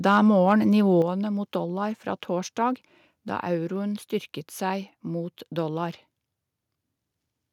fredag morgen nivåene mot dollar fra torsdag, da euroen styrket seg mot dollar.